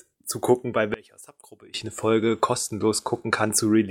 zu gucken, bei welcher Subgruppe ich eine Folge kostenlos gucken kann zu Release,